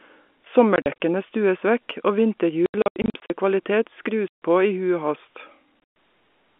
Sommerdekkene stues vekk og vinterhjul av ymse kvalitet skrus på i hui og hast.